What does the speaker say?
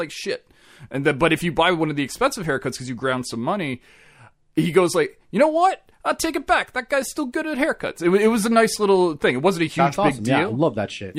like shit and then, but if you buy one of the expensive haircuts because you ground some money, he goes like, you know what? I'll take it back. That guy's still good at haircuts. It, it was a nice little thing. It wasn't a huge That's big deal. Yeah, I love that shit.